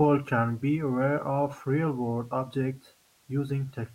people can be aware of real world objects using